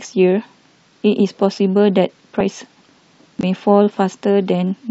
year it is possible that prices may fall faster than